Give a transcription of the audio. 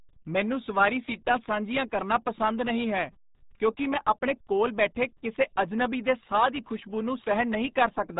ਮੈਨੂੰ ਸਵਾਰੀ ਸੀਟਾਂ ਸਾਂਝੀਆਂ ਕਰਨਾ ਪਸੰਦ ਨਹੀਂ ਹੈ ਕਿਉਂਕਿ ਮੈਂ ਆਪਣੇ ਕੋਲ ਬੈਠੇ ਕਿਸੇ ਅਜਨਬੀ ਦੇ ਸਾਹ ਦੀ ਖੁਸ਼ਬੂ ਨੂੰ ਸਹਿਣ ਨਹੀਂ ਕਰ ਸਕਦਾ।